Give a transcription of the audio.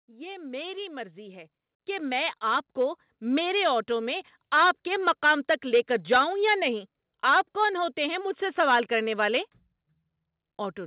یہ میری مرضی ہے کہ میں آپ کو میرے آٹو میں آپ کے مقام تک لے کر جاؤں یا نہیں۔ آپ کون ہوتے ہیں مجھ سے سوال کرنے والے؟ (آٹو